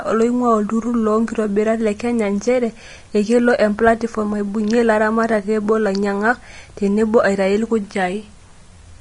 loing'ua olturu loo nkitobirata le Kenya, njeree ekelo emplatifom aibungia laramatak tebo olainyankak tenebo, eitayu ilkunjai.